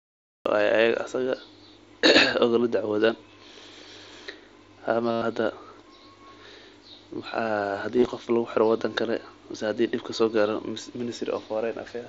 asaga ay ukala dacwoodhan camal hada hadii qoof laguxiro wadan kale miis hadii dib sogaro mise minstry of foreign affairs